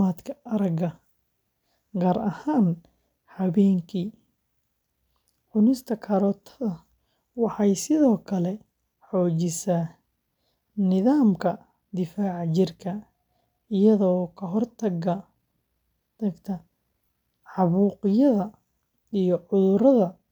aragga, gaar ahaan habeenkii. Cunista karootada waxay sidoo kale xoojisaa nidaamka difaaca jirka, iyadoo ka hortagta caabuqyada iyo cudurrada